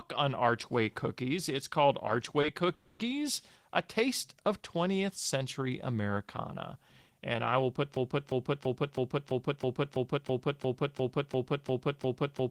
on Archway Cookies. It's called Archway Cookies A Taste of 20th Century Americana. And I will put the